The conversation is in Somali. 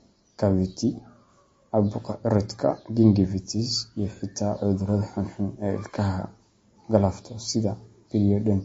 cavity, caabuqa ciridka gingivitis, iyo xitaa cudurrada xunxun ee ilkaha galaafto sida periodontitis.